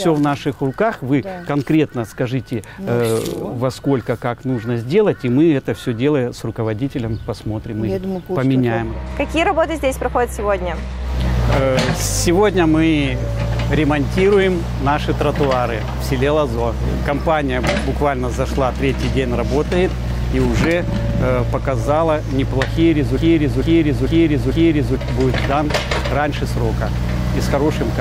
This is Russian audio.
все в наших руках. Вы да. конкретно скажите, ну, э, все. во сколько, как нужно сделать, и мы это все дело с руководителем руководителем, посмотрим Я думаю, поменяем. Какие работы здесь проходят сегодня? Э, сегодня мы ремонтируем наши тротуары в селе Лазо. Компания буквально зашла, третий день работает и уже э, показала неплохие результаты. будет дан раньше срока и с хорошим